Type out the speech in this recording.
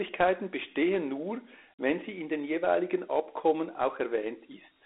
Möglichkeiten bestehen nur, wenn sie in den jeweiligen Abkommen auch erwähnt ist.